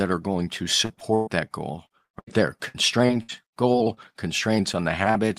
that are going to support that goal. Right there, constraint, goal, constraints on the habits.